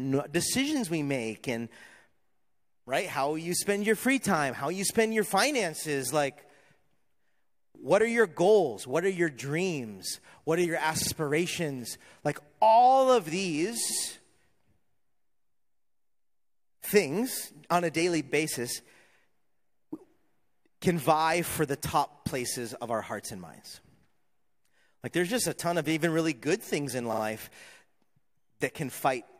and decisions we make and right how you spend your free time how you spend your finances like what are your goals what are your dreams what are your aspirations like all of these things on a daily basis can vie for the top places of our hearts and minds. Like there's just a ton of even really good things in life that can fight